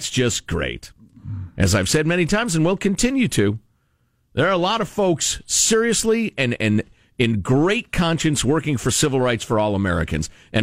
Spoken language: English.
just great. As I've said many times and will continue to, there are a lot of folks seriously and, and in great conscience working for civil rights for all Americans. And